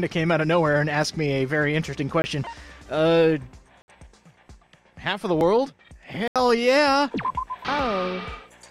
of came out of nowhere and asked me a very interesting question. Uh, half of the world? Hell yeah! Oh,